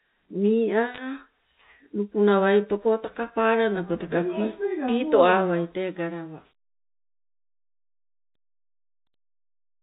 mii ala, nukuna waitoko takapala napo teka piito awai tee galawa. Tabo te